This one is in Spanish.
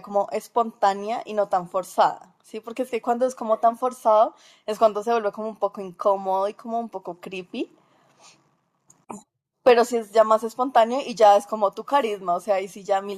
como espontánea y no tan forzada, ¿sí? Porque es que cuando es como tan forzado es cuando se vuelve como un poco incómodo y como un poco creepy. pero si es ya más espontáneo y ya es como tu carisma, o sea, y si ya